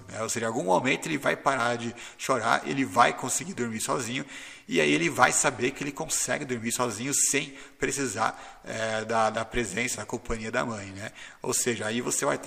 Né? Ou seja, em algum momento ele vai parar de chorar, ele vai conseguir dormir sozinho, e aí ele vai saber que ele consegue dormir sozinho sem precisar é, da, da, presença, da companhia da mãe, né? Ou seja, aí você vai ter